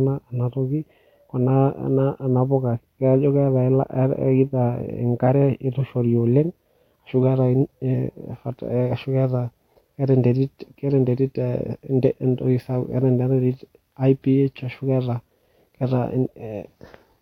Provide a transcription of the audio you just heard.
ina ina toki, ina ina puka kajo keeta eila enkare eitu eishori oleng ashu keeta ing aah ashu keeta, keeta enterit keeta enterit entoki sapuk, keeta ina terit iph ashu keeta keeta eeh